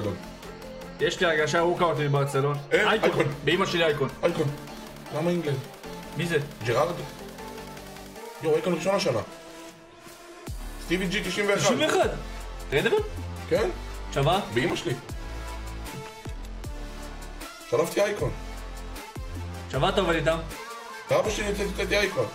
גדול. יש לי הרגשה ווקאוט מברצלון. אייקון. באמא שלי אייקון. אייקון. למה אינגלד? מי זה? ג'רארד? יואו, לא, הייתם ראשון השנה. סטיבי ג'י 91. 91? תגיד דבר? כן. שווה? באימא שלי. שלפתי אייקון. שווה טוב על איתם. לאבא שלי נתתי אייקון,